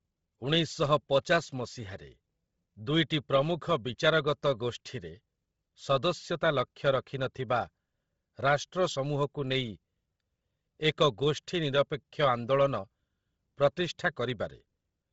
ଉଣେଇଶ ଶହ ପଚାଶ ମସିହାରେ, ଦୁଇଟି ପ୍ରମୁଖ ବିଚାରଗତ ଗୋଷ୍ଠୀରେ ସଦସ୍ୟତା ଲକ୍ଷ୍ୟ ରଖିନଥିବା ରାଷ୍ଟ୍ର ସମୂହକୁ ନେଇ ଏକ ଗୋଷ୍ଠୀ ନିରପେକ୍ଷ ଆନ୍ଦୋଳନ ପ୍ରତିଷ୍ଠା କରିବାରେ